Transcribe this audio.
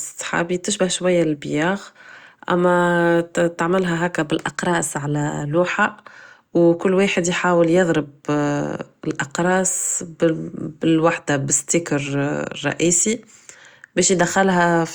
صحابي تشبه شوية البيار اما تعملها هكا بلاقراص على لوحة و كل واحد يحاول يضرب الاقراص بلوحدة ب ستيكر الرئيسي باش يدخلها